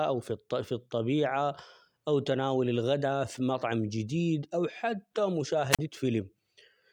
،أو -في الط- في الطبيعة ،أو تناول الغدا في مطعم جديد ،أو حتى مشاهدة فيلم،